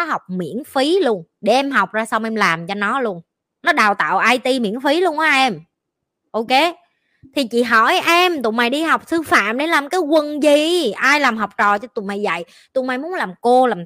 học miễn phí luôn để em học ra xong em làm cho nó luôn nó đào tạo IT miễn phí luôn á em ok thì chị hỏi em tụi mày đi học sư phạm để làm cái quần gì ai làm học trò cho tụi mày dạy tụi mày muốn làm cô làm